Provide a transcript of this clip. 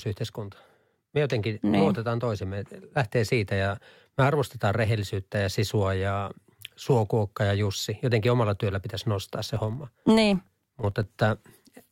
luottamusyhteiskunta. Me jotenkin niin. luotetaan toisemme, lähtee siitä ja me arvostetaan rehellisyyttä ja sisua ja suokuokka ja Jussi. Jotenkin omalla työllä pitäisi nostaa se homma. Niin. Mutta että